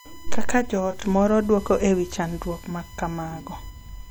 Kaka joot moro dwoko e wi chandruok ma kamago .